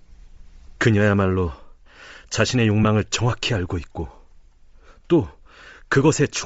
그녀야말로 자신의 욕망을 정확히 알고 있고 또 그것에